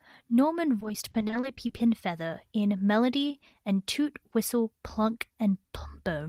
Norman voiced Penelope Pinfeather in "Melody" and "Toot, Whistle, Plunk and Boom".